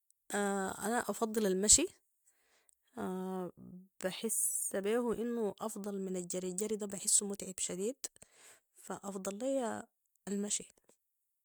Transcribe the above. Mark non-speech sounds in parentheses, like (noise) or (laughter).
(hesitation) انا افضل المشي (hesitation) بحس بيهو انو افضل من الجري الجري ده بحسه متعب شديد فافضل لي المشي